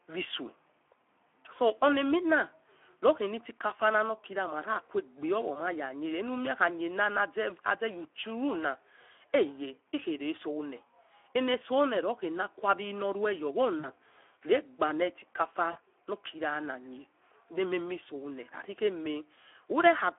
ornamina nokhi ele isikafa ma kha kuegbe owo mara khe, hieza yo ulemie khua noza rushuci una iyekhire solel elesole nikhini khawi, no rew rowona nogba le isikafa no kira ra khe lekhema sole khairi eme ure